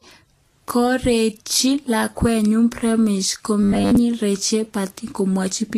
korosich lakwenyun Pramesh,"kamenyin Rajashree Patil komwochi